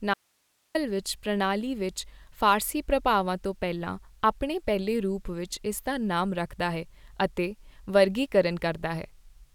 ਨਾਰਦ ਅਸਲ ਵਿੱਚ ਪ੍ਰਣਾਲੀ ਵਿੱਚ ਫ਼ਾਰਸੀ ਪ੍ਰਭਾਵਾਂ ਤੋਂ ਪਹਿਲਾਂ ਆਪਣੇ ਪਹਿਲੇ ਰੂਪ ਵਿੱਚ ਇਸ ਦਾ ਨਾਮ ਰੱਖਦਾ ਹੈ ਅਤੇ ਵਰਗੀਕਰਨ ਕਰਦਾ ਹੈ।